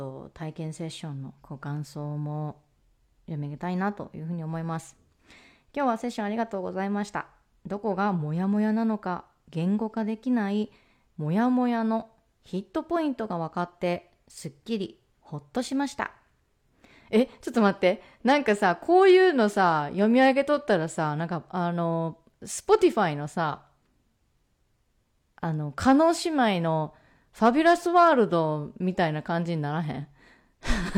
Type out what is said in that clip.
と、体験セッションのご感想も読み上げたいなというふうに思います。今日はセッションありがとうございました。どこがモヤモヤなのか言語化できないモヤモヤのヒットポイントが分かってすっきりほっとしました。え、ちょっと待って。なんかさ、こういうのさ、読み上げとったらさ、なんかあの、Spotify のさ、あの、加納姉妹のファビュラスワールドみたいな感じにならへん